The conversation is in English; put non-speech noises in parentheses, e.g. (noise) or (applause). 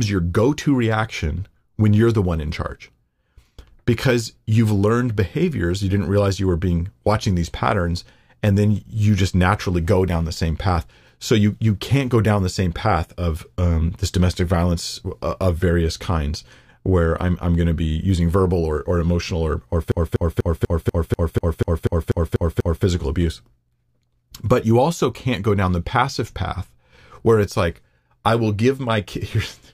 your go-to reaction when you're the one in charge because you've learned behaviors you didn't realize you were being watching these patterns and then you just naturally go down the same path so you you can't go down the same path of um, this domestic violence uh, of various kinds where i'm, I'm going to be using verbal or, or emotional or, or physical abuse but you also can't go down the passive path where it's like i will give my kid (laughs) here's,